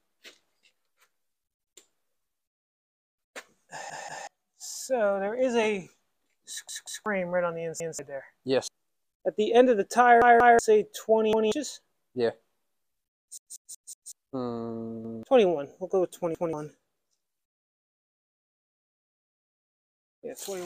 So there is a square frame right on the inside there. Yes at the end of the tire, let's say 20 inches. Yeah. Um, 21. We'll go with 21. Yeah,